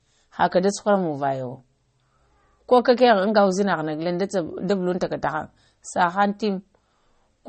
haka da cuhura munvayo, ko kakəha ansa ushinhahaha na vulunta ka tahaŋ sa timə taghaə, ko